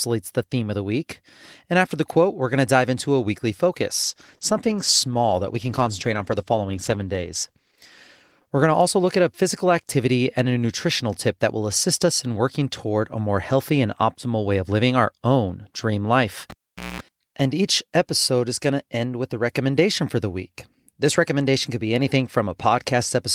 the theme of the week. And after the quote, we're going to dive into a weekly focus, something small that we can concentrate on for the following seven days. We're going to also look at a physical activity and a nutritional tip that will assist us in working toward a more healthy and optimal way of living our own dream life. And each episode is going to end with a recommendation for the week. This recommendation could be anything from a podcast episode